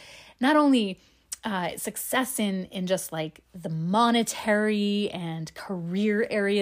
not only uh, success in in just like the monetary and career areas